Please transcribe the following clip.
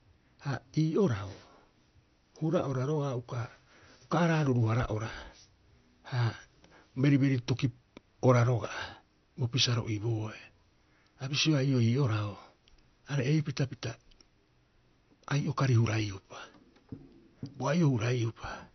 ha ii orao hura ora roga'a uka, uka araaruruhara ora. Ha beriberi toki ora roga'a, bo pisaro ibooe. A bisioea ii'oo ii orao, Are'eipita pita ai'o kari huraaiupa bo ai'o a huraiiupa